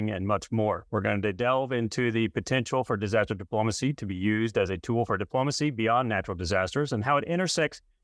and much more. We're going to delve into the potential for disaster diplomacy to be used as a tool for diplomacy beyond natural disasters and how it intersects